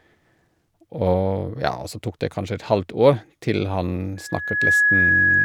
Og, ja, og så tok det kanskje et halvt år til han snakket lesten